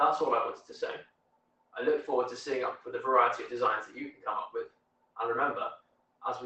that's all I wanted to say. I look forward to seeing up for the variety of designs that you can come up with, and remember, as